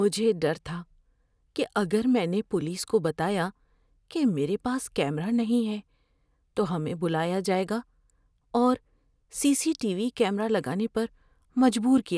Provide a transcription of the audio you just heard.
مجھے ڈر تھا کہ اگر میں نے پولیس کو بتایا کہ میرے پاس کیمرا نہیں ہے تو ہمیں بلایا جائے گا اور C C T V camera لگانے پر مجبور